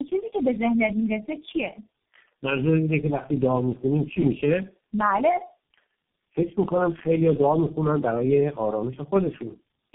چیزی که به ذهنت میرسه چیه؟ منظور اینه که وقتی دعا میخونیم چی میشه؟ بله. فکر میکنم خیلی دعا میخونن برای آرامش خودشون.